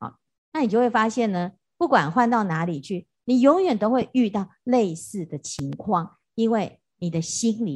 啊，那你就会发现呢，不管换到哪里去，你永远都会遇到类似的情况，因为你的心里